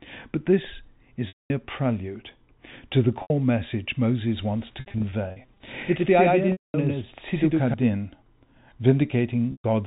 But this is mere prelude to the core message Moses wants to convey. It's the idea as Tziduk Adin, vindicating God's